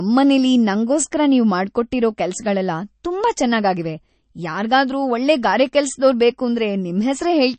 ನಮ್‌ ಮನೇಲಿ ನಂಗೋಸ್ಕರ ನೀವ್ ಮಾಡ್ಕೊಟ್ಟಿರೋ ಕೆಲ್ಸಗಳೆಲ್ಲ ತುಂಬಾ ಚೆನ್ನಾಗಾಗಿವೆ, ಯಾರ್ಗಾದ್ರೂ ಒಳ್ಳೆ ಗಾರೆಕೆಲ್ಸದೋರ್‌ ಬೇಕೂಂದ್ರೆ ನಿಮ್ಹೆಸ್ರೇ